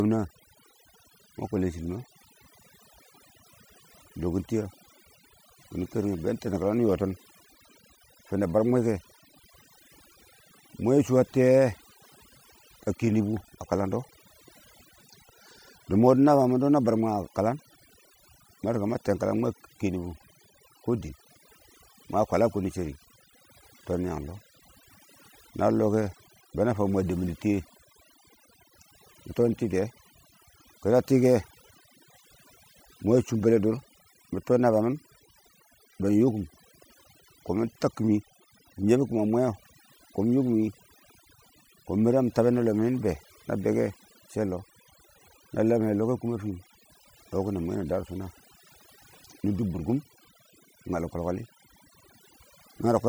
tɔmna, ma kwalɛn chilmə iɪng dɔnging tiyɛ wini iɪng kərngin bɛni tɛtin kalan nɪ yɛtin, fii na bar mwɛ kɛ mwɛ shʊ a tiyɛ wɛ a keni bʊ a kalandɔ, dimɔ dɪ naan biyang mindɔ na bar mwɛ a kalan, ma ma tɛm kalam kɔɔ dɪn mwɛ a kɛni nʊ mwɛ a kwala kɔn nɪ sharitɔ nɪ yanging lo nɪ ya lɔ kɛ bɛ nɪ fan mwɛ a dɛb mini tiyɛ mɪ tɛ nɪ titimɛ kina tikɛ mwɛ a shʊm bɛlɛ dʊr mitɔ naan biyang mɪn bɛ, yokim kɔn mɪ tabkim mɪ yabbir kɪm a mwɛ ɛ kɔn mɪ yɔ kimi kʊn mɪ mar ya mɪ tabbɛ nɛ longɪm mɪ bɛ nɛ bɛ kɛ shɛ iɔ na lammɔ lɛ kɛ kumɪ, a firn na mar na dadi shʊn na nɪ dʊb bʊrkʊm nɪ ngare kwal kwaki na ngare